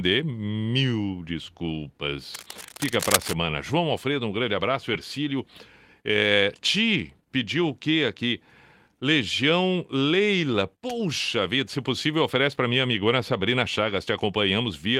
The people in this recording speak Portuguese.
atender, mil desculpas. Fica para a semana. João Alfredo, um grande abraço. Ercílio, é, Ti pediu o que aqui? Legião Leila. puxa vida, se possível, oferece para minha amigona Sabrina Chagas. Te acompanhamos via